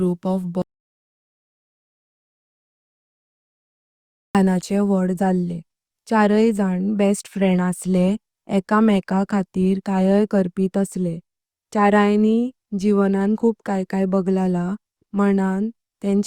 ऑफ ल्हाणाचें वाढ जाल्ले। चाराई जण असले एका मेका खातीर कायक करपी तासले। चारैणीक जीवणां खुर्प कायक कायक बगळा मणण